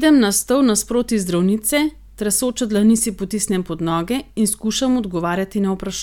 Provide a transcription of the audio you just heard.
na stol nasproti zdravnice, tresoče dlani si potisnem pod noge in skušam odgovarjati na